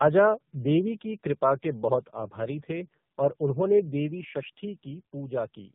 राजा, देवी की कृपा के बहुत आभारी थे और उन्होंने देवी षष्ठी की पूजा की।